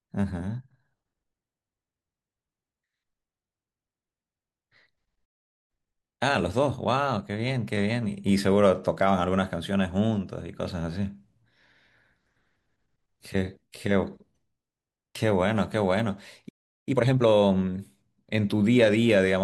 Ajá. Ah, los dos, wow, qué bien, qué bien. Y, y seguro tocaban algunas canciones juntos y cosas así. Qué, qué, Qué bueno, qué bueno. Y por ejemplo, mm, en tu día a día, digamos,